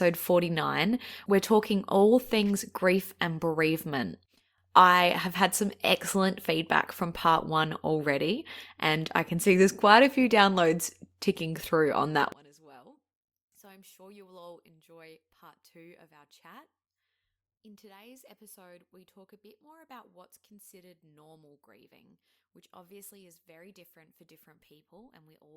49. We're talking all things grief and bereavement. I have had some excellent feedback from part one already, and I can see there's quite a few downloads ticking through on that one as well. So, I'm sure you will all enjoy part two of our chat. In today's episode, we talk a bit more about what's considered normal grieving, which obviously is very different for different people, and we